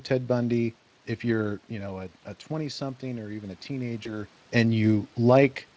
Ted Bundy. If you're, you know, a 20 something or even a teenager and you like